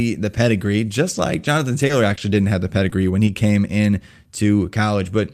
the the pedigree, just like Jonathan Taylor actually didn't have the pedigree when he came in to college. But